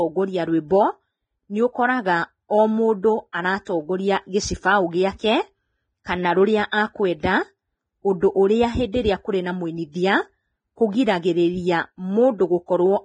gũtongoria rwĩmbo, nĩũkoraga o mũndũ aratongoria gĩcibaũ gĩake, kana rũrĩa akwenda, ũndũ ũrĩa hĩndĩ ĩrĩa kũrĩ na mũinithia, kũgiragĩrĩria mũndũ gũkorwo